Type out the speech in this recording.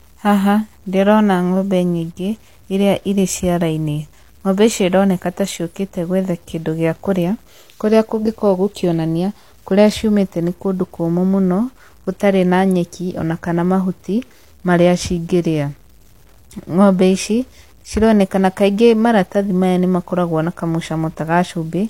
Haha, ndĩrona ng'ombe nyingĩ iria irĩ ciara-inĩ. Ng'ombe ici ironeka ta ciũkĩte gwetha kĩndũ gĩa kũrĩa, kũrĩa kũngĩkorwo gũkĩonania kũrĩa ciumĩte nĩ kũndũ kũmũ mũno, gũtarĩ na nyeki ona kana mahuti marĩa cingĩrĩa. Ng'ombe ici, cironekana, kaingĩ maratathi maya nĩmakoragwo na kamũcamo ta ga cubĩ,